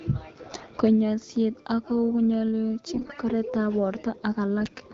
Kanyoiset ake kou ngololjinet, keretab borto aka alak